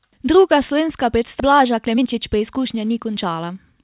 Druga slovenska predstavnica Blaža Klemenčič preizkušnje ni končala.